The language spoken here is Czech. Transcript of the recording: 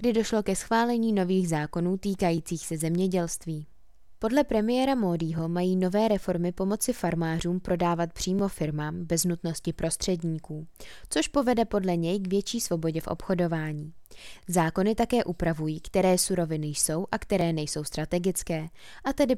kdy došlo ke schválení nových zákonů týkajících se zemědělství. Podle premiéra Módího mají nové reformy pomoci farmářům prodávat přímo firmám bez nutnosti prostředníků, což povede podle něj k větší svobodě v obchodování. Zákony také upravují, které suroviny jsou a které nejsou strategické, a tedy